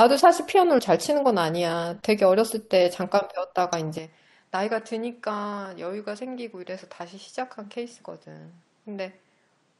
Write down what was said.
나도 사실 피아노를 잘 치는 건 아니야. 되게 어렸을 때 잠깐 배웠다가 이제 나이가 드니까 여유가 생기고 이래서 다시 시작한 케이스거든. 근데